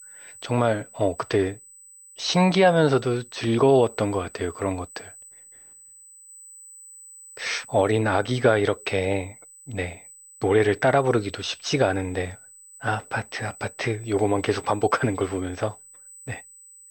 정말 어, 그때 신기하면서도 즐거웠던 것 같아요. 그런 것들. 어린 아기가 이렇게 네, 노래를 따라 부르기도 쉽지가 않은데 아파트 아파트 요거만 계속 반복하는 걸 보면서 네.